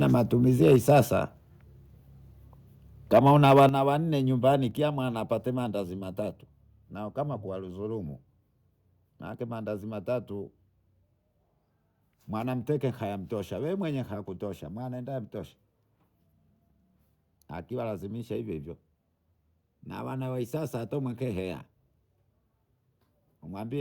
matumizi hiyo sasa kama una wana wanne nyumbani kila mwana apate maandazi matatu na kama kuwadhurumu maana maandazi matatu mwana mteke hayhayakutoshawenyehe hayakutosha mwana ndio yamtoshe akiwalazimisha hivyohivyo na wana wahisasa tomwekeeheya mwambie